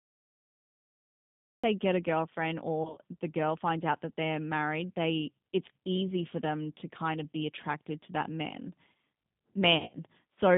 they get a girlfriend or the girl finds out that they're married, they it's easy for them to kind of be attracted to that man. Man. So